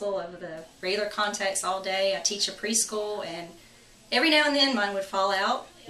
of the regular contacts all day. I teach a preschool and every now and then mine would fall out